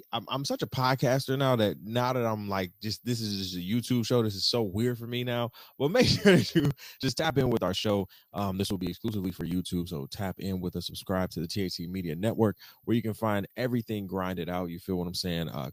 I'm, I'm such a podcaster now that now that I'm like, just this is just a YouTube show. This is so weird for me now. But make sure that you just tap in with our show. Um, this will be exclusively for YouTube. So tap in with us, subscribe to the THC Media Network, where you can find everything grinded out. You feel what I'm saying? Uh,